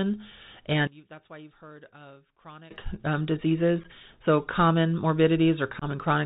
and you, that's why you've heard of chronic um, diseases. So, common morbidities or common chronic